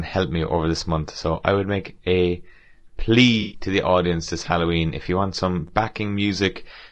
help me over this month. So I would make a plea to the audience this Halloween. If you want some backing music